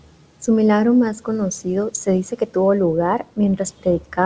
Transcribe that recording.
Su milagro más conocido se dice que tuvo lugar mientras predicaba